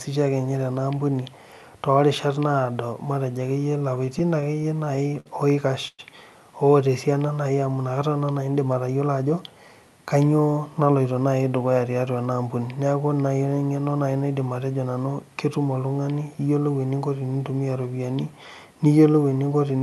ake ninye tenaampuni too rishat naado matejo akeyie ilapaitin akeyie naaji oikash oota esiana amu inakata naa naji indim atayiolo ajo, kainyoo naloito dukuya tiatua ena ampuni. Niaku ore engeno naidim naajia nanu atejo ketum oltungani eninko tenintumia iropiyiani, niyiolou eninko